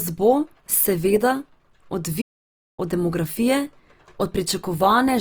bo, seveda, odvisna od demografije, od pričakovane